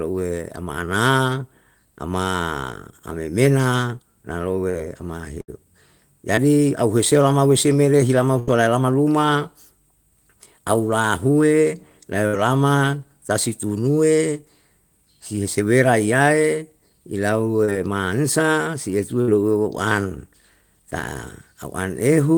louwe ama ana, ama amemena, na louwe ama hidup. Jadi auheseyo lama weseme le hila mau suwalai lama luma, aula huwe nayo lama, tau si tunuwe, sihisiwera iyae, ilauwe mansa siye suwe louwe wei an, ta au an ehu